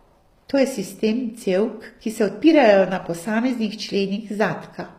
To je sistem cevk, ki se odpirajo na posameznih členih zadka.